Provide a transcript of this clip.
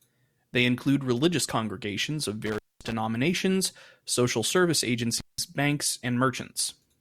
They include religious congregations of denominations, social service agencies, banks, and merchants.